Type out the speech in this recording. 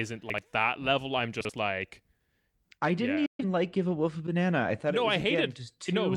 isn't like that level, I'm just like. I didn't yeah. like give a wolf a banana. I thought no, it was, I hated again, just too no, it was